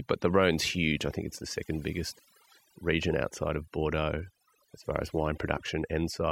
but the Rhone's huge. I think it's the second biggest region outside of Bordeaux as far as wine production and